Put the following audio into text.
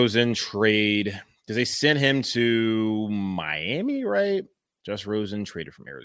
Rosen trade because they sent him to Miami, right? Josh Rosen traded from Arizona.